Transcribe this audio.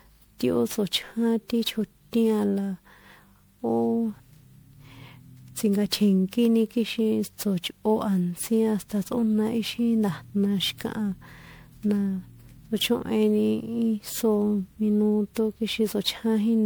Ti ó tsochján ti chjotín a la ó, tsi̱nka̱tjienkíni kixin tso̱chꞌo a̱ntsí hasta tsꞌóna éxi nda̱jna xi̱kah na tsochóheni íso minuto kixin tsochján